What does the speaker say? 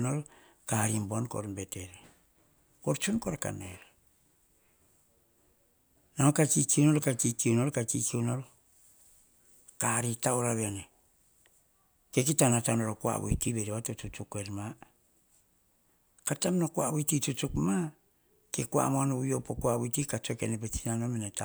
no. Kah ari bon koltsun kora kah rail. Nara ka kiukiu nor ka kiukiu nor ka kiukiu nor, kah ari tauravene, kua wiu tive riva to tsuktsuk er ma. Ka taim no kua wui tsuktsuk kua mon to op oh kua vui ti kah tsoe ka en pe tsinano akua vuiti